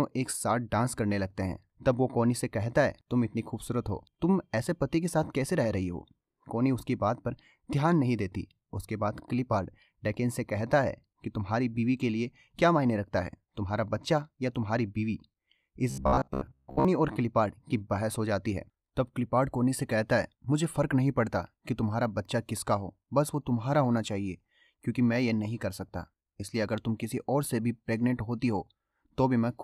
एक साथ डांस करने लगते हैं तब वो कोनी से कहता है तुम इतनी खूबसूरत हो तुम ऐसे पति के साथ कैसे रह रही हो कोनी उसकी बात पर ध्यान नहीं देती उसके बाद क्लिपार्ड डकिन से कहता है कि तुम्हारी बीवी के लिए क्या मायने रखता है तुम्हारा बच्चा या तुम्हारी बीवी इस बात पर कोनी और क्लिपार्ड की बहस हो जाती है तब क्लिपार्ड कोनी से कहता है मुझे फ़र्क नहीं पड़ता कि तुम्हारा बच्चा किसका हो बस वो तुम्हारा होना चाहिए क्योंकि मैं ये नहीं कर सकता इसलिए अगर तुम किसी और से भी प्रेग्नेंट होती हो तो भी मैं